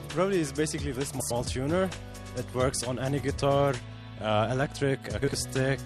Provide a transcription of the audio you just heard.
Roadie is basically this small tuner. It works on any guitar, uh, electric, acoustic,